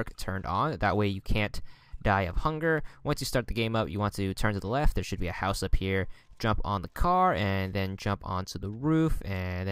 turned on, that way you can't die of hunger. Once you start the game up, you want to turn to the left. There should be a house up here. Jump on the car and then jump onto the roof and